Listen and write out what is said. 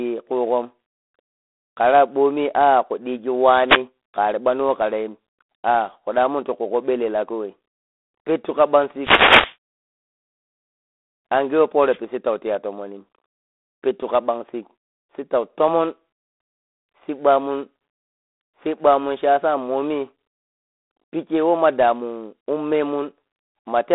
khughom, khara ɓomi a a khu dighi wane, kha ri ɓanwo khara yim, a khu ta munti khugho elellah wane pethu kha ɓang sig, sitta angha wo poro pi sittaw tomonim pettu kha ɓang sig, sittaw lomon so ɓamun si ɓ ɓamun shiyasa moni pikkye wo ma damun um me mom matema